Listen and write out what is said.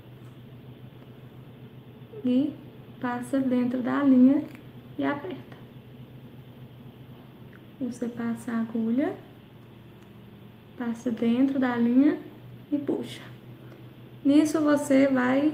e passa dentro da linha e aperta. Você passa a agulha, passa dentro da linha e puxa. Nisso você vai